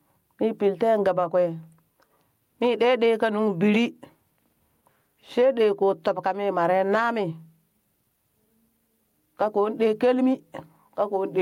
mii pil teen gaba kwee mii ɗee ɗee ka nunghi biri shee dee ko tob ka mii maren namii kakoon ɗee kelmi kakoon ɗee